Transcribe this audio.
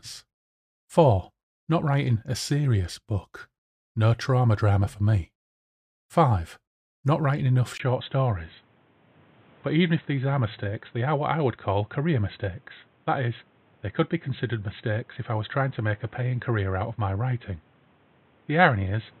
4. Not writing a serious book. No trauma drama for me. 5. Not writing enough short stories. But even if these are mistakes, they are what I would call career mistakes. That is, they could be considered mistakes if I was trying to make a paying career out of my writing. The irony is,